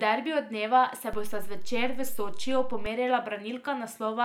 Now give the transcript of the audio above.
derbiju dneva se bosta zvečer v Sočiju pomerila branilka naslova